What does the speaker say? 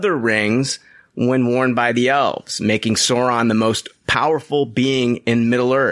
rings when worn by the elves, making Sauron the most powerful being in Middle